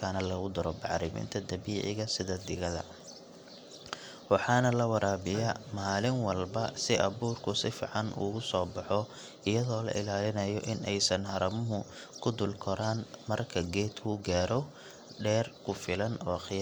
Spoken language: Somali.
markaana lagu daro bacraminta dabiiciga sida didada, waxaana lawarabiya malin walba si abuurka si fican ugu soo baxo ayado la ilaalinaayo inaay haramuhu ku kor koraan marka geedka uu gaaro deer kufilan